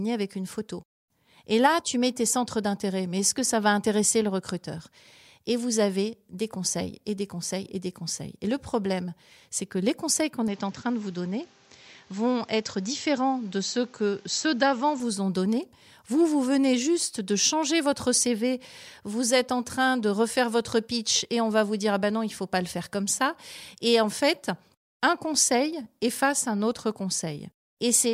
avec une photo. Et là, tu mets tes centres d'intérêt, mais est-ce que ça va intéresser le recruteur et vous avez des conseils et des conseils et des conseils. Et le problème, c'est que les conseils qu'on est en train de vous donner vont être différents de ceux que ceux d'avant vous ont donnés vous, vous venez juste de changer votre CV, vous êtes en train de refaire votre pitch et on va vous dire ah ben non, il faut pas le faire comme ça. Et en fait, un conseil efface un autre conseil. Et c'est